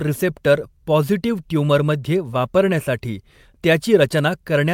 receptor positive ट्यूमरमध्ये वापरण्यासाठी त्याची रचना करण्यात